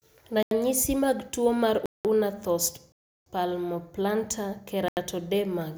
Ranyisi mag tuwo mar Unna Thost palmoplantar keratoderma